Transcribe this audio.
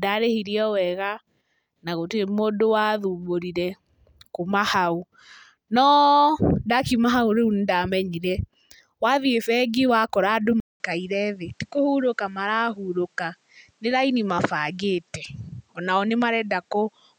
nĩndarĩhire o wega, na gũtirĩ mũndũ wathumbũrire, kuma hau. Noo, ndakiuma hau rĩu nĩndamenyire, wathiĩ bengi wakora andũ maikaire thĩ, ti kũhurũka marahurũka, nĩ raini mabangĩte. Onao nĩmarenda